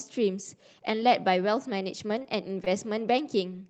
streams and led by wealth management and investment banking